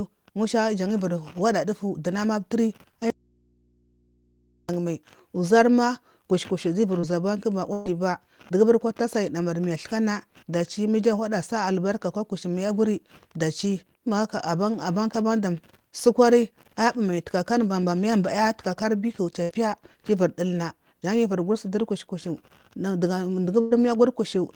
mushajan nada dubu dunama dandan mai zurima kushu kushu giyu ivirizari bawudiba buri kwa tasamari ki thukane dashi ma iju huda sa’a albarka kwa kushu manya guri dachi aban abanku dam sukuri aiyibumal nurbamba maya baya biku chapiya givuri dulda kiuguri suduri kushu nadu dugubun yaguri kushu